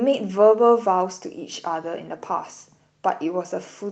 made verbal vows to each other in the past but it was a futile